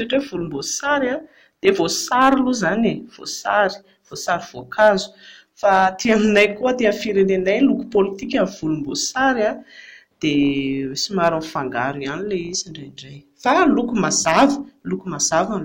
mieritreritra hoe volomboasary a, dia voasary aloha izany e, voasary, voasary voankazo, fa aty aminay koa aty amin'ny firenenay, loko politika ny volomboasary a, dia somary mifangaro ihany ilay izy indraindray fa loko mazava, loko mazava ny